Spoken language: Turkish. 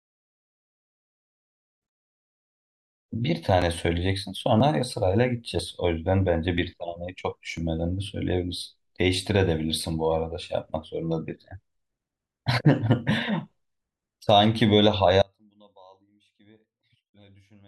Bir tane söyleyeceksin sonra sırayla gideceğiz. O yüzden bence bir taneyi çok düşünmeden de söyleyebilirsin. Değiştirebilirsin bu arada şey yapmak zorunda değil. Sanki böyle hayatın düşünmene